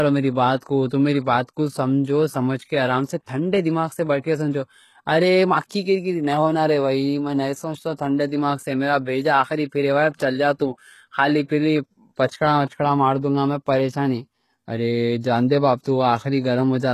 یارو میری بات کو، تم میری بات کو سمجھو، سمجھ کے، آرام سے، ٹھنڈے دماغ سے، بڑھ کے سمجھو۔ ارے مکی کی نہیں ہونا، رہے بھائی، میں نہیں سوچتا ٹھنڈے دماغ سے، میرا بیجہ آخری پھر ہے بھائی۔ اب چل جا، تو خالی پھر پچھڑا پچھڑا مار دوں گا، میں پریشانی۔ ارے جان دے بھائی، تو آخری گرم ہو